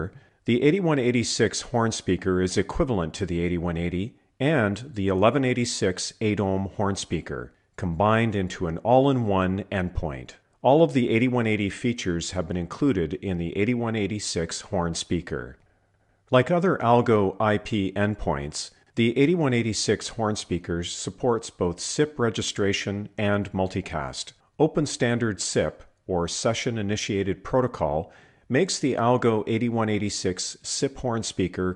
the 8186 horn speaker is equivalent to the 8180 and the 1186 8 ohm horn speaker, combined into an all in one endpoint. All of the 8180 features have been included in the 8186 horn speaker. Like other Algo IP endpoints, the 8186 horn speaker supports both SIP registration and multicast. Open Standard SIP, or Session Initiated Protocol, makes the Algo 8186 SIP horn speaker